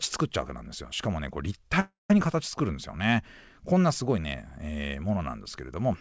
作っちゃうわけなんですよ。しかもね、こう立体に形作るんですよね。こんなすごいね、えー、ものなんですけれども、